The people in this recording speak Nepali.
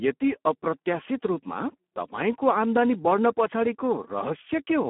यति अप्रत्याशित रूपमा तपाईँको आम्दानी बढ्न पछाडिको रहस्य के हो